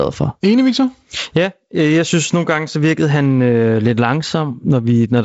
glade for. Enig, Victor? Ja, øh, jeg synes nogle gange, så virkede han øh, lidt langsom, når, vi, når